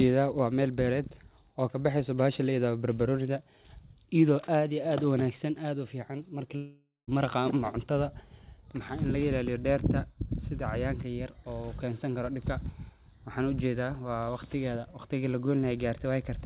jeedaa waa meel beeleed oo ka baxeysa baashe leedahay barbaronida iyadoo aad iyo aad uwanaagsan aad u fiican marka maraqa ama Cuntada maaxa iin laga ilaaliyo beerta sida cayayaanka yar oo keensan kara dhibka waxan u jeedaa waa waqtigeeda waqtigii la goyni laha aay garte